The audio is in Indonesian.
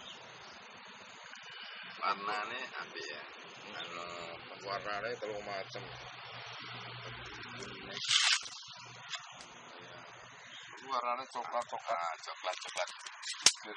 Warna ini apa ya? Ano, warna ini terlalu macam. warnanya coklat coklat ah, coklat coklat biar